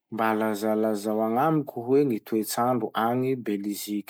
Mba lazalazao agnamiko hoe gny toetsandro agny Beliziky?